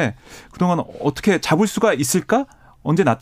그동안 어떻게 잡을 수가 있을까? 언제